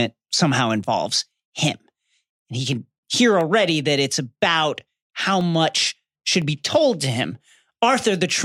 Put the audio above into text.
somehow involves him. And he can hear already that it's about how much should be told to him. Arthur, the